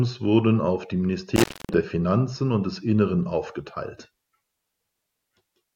wurden auf die Ministerien der Finanzen und des Inneren aufgeteilt.